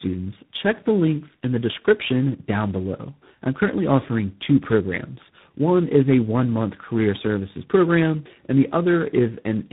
students, check the links in the description down below. I'm currently offering two programs. One is a one month career services program, and the other is an